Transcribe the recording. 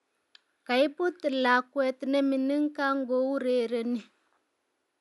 Kaibut lakwet nemining kangourereni